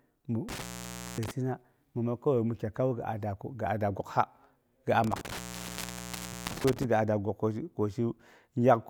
mi kəiyosɨna, mi mab kowa ko a da gogha gi a da a da koshiwu gyak